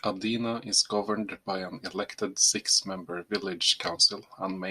Adena is governed by an elected six member village council and